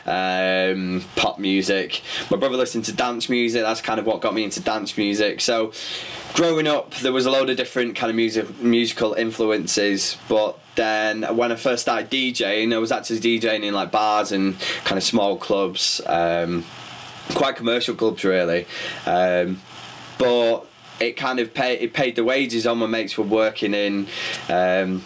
um, pop music. My brother listened to dance music. That's kind of what got me into dance music. So growing up, there was a load of different kind of music musical influences, but then when I first started DJing, I was actually DJing in like bars and kind of small clubs, um, quite commercial clubs really. Um, but it kind of paid it paid the wages. on my mates were working in. Um,